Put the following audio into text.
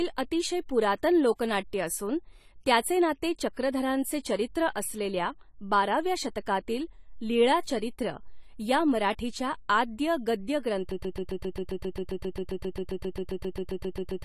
अतिशय पुरातन लोकनाट्य असून त्याचे नाते चक्रधरांचे चरित्र असलेल्या बाराव्या शतकातील लीळाचरित्र या मराठीच्या आद्य गद्य ग्रंथाशी